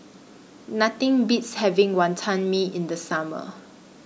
Nothing Beats having Wantan Mee in The Summer